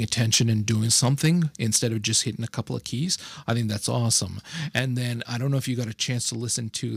attention and doing something instead of just hitting a couple of keys, I think that's awesome. And then I don't know if you got a chance to listen to